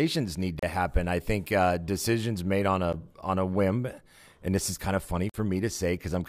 need to happen. I think uh, decisions made on a on a whim, and this is kind of funny for me to say because I'm